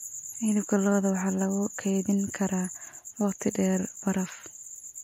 Hilibka lo'da waxaa lagu kaydin karaa waqti dheer baraf.